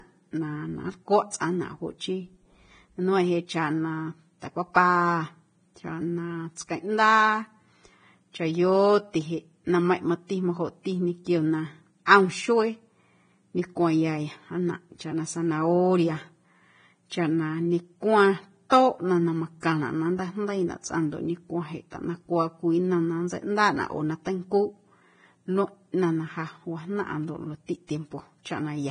na na nlcwaꞌ tsꞌaⁿnaꞌ joꞌ chii nmeiⁿꞌ jeꞌ chaꞌ na ta̱ papa chaꞌ na tsqueⁿꞌndaa, chayote jeꞌ ꞌnaⁿmeiⁿꞌ majoꞌti ñequio ꞌom xuee ndicwaⁿyayanaꞌ chaꞌ na zanahoria chaꞌ na ñecwaⁿ tooꞌ ꞌnaⁿ na macaⁿnaꞌ na nnteijndeiinaꞌ tsꞌaⁿ ndoꞌ ñecwaⁿ jeꞌ taꞌnaⁿ cwaa cwii nnom na nntseiꞌndaaꞌnaꞌ oo na teincuuꞌ nmeiⁿꞌ ꞌnaⁿ na ja wajnaⁿꞌa ndoꞌ luaꞌtiꞌ tiempo chaꞌ na ya